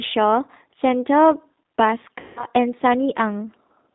Felicia Santha Bhaskar and Sunny Ang